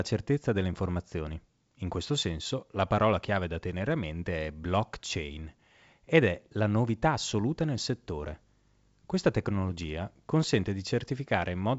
certezza delle informazioni. In questo senso, la parola chiave da tenere a mente è blockchain ed è la novità assoluta nel settore. Questa tecnologia consente di certificare in modo